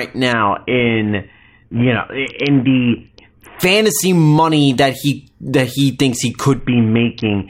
now in, you know, in the fantasy money that he that he thinks he could be making